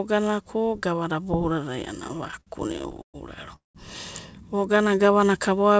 vakuna e'aurarova, vo gana gavanaka voabi